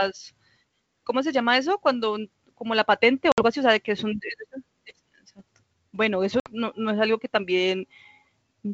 las, ¿cómo se llama eso? Cuando, como la patente o así, o sea, de que son... exacto. Bueno, eso no, no es algo que también